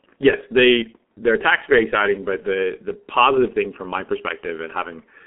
yes, they their attack's very exciting, but the the positive thing from my perspective and having